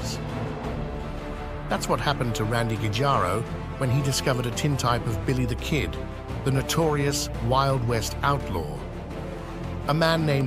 That's what happened to Randy Guijarro when he discovered a tintype of Billy the Kid, the notorious Wild West outlaw. A man named